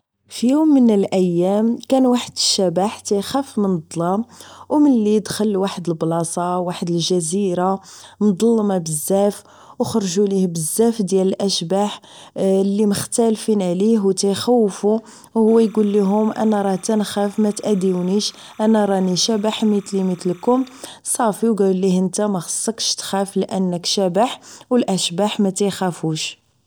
في يوم من الأيام كان واحد الشبح يخاف من الظلام وملي دخل لواحد البلاصة وواحد الجزيره مظلمة بزاف وخرجو ليه بزاف ديال الاشباح اللي مختالفين عليه وتخوفه وهو يقول ليهم انا راه نخاف ما تاذيني انا راني شبح مثلي مثلكم صافي وقالو ليه انت ما خصك تخاف لانك شبح والاشباح ما تخافوش